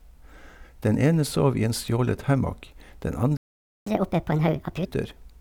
Den ene sov i en stjålet hammock, den andre oppe på en haug av puter.